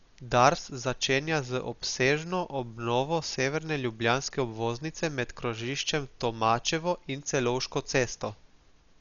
Dars začenja z obsežno obnovo severne ljubljanske obvoznice med krožiščem Tomačevo in Celovško cesto.